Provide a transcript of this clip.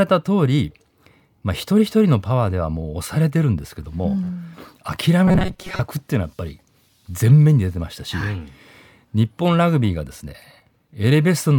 れた通りまあ、一人一人のパワーではもう押されてるんですけども、うん、諦めない気迫っていうのはやっぱり前面に出てましたし、はい、日本ラグビーがですねエレベスト